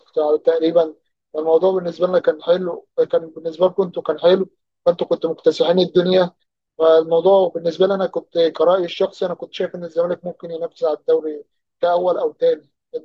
تقريبا الموضوع بالنسبة لنا كان حلو كان بالنسبة لكم أنتوا كان حلو فأنتوا كنتوا مكتسحين الدنيا فالموضوع بالنسبه لي انا كنت كرأيي الشخصي انا كنت شايف ان الزمالك ممكن ينافس على الدوري كاول او تاني